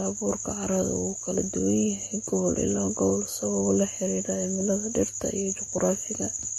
Halabuurka carradu wuu kala duwan yahay gobol ilaa gobol sababo la xiriira cimilada, dhirta, iyo juqraafiga.